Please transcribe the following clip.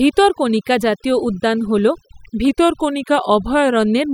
ভিতরকণিকা জাতীয় উদ্যান হল, ভিতরকণিকা অভয়ারণ্যের